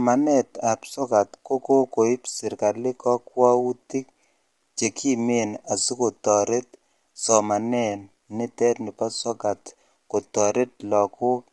Somanet ap soket ko koip sirkali kakwautik che kimen asikotaret somanet nitet nipo soket asikotaret lagook